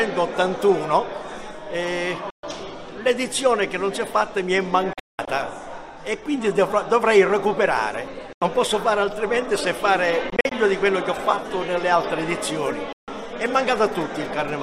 1981, eh, l'edizione che non si è fatta mi è mancata e quindi dovrei recuperare. Non posso fare altrimenti se fare meglio di quello che ho fatto nelle altre edizioni. È mancato a tutti il carnevale